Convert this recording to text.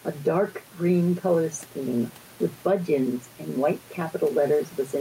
A dark green colour scheme with 'Budgens' in white capital letters was